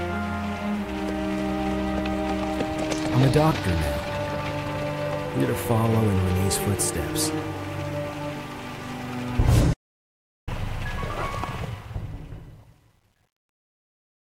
him. I'm a doctor now to follow in Renee's footsteps.